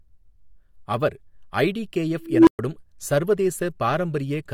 அவர் ITKF எனப்படும் சர்வதேச பாரம்பரிய